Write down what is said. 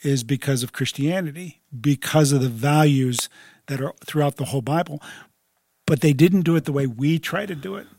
is because of Christianity, because of the values that are throughout the whole Bible. But they didn't do it the way we try to do it.